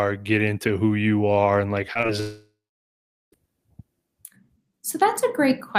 get into who you are, and like, how does So that's a great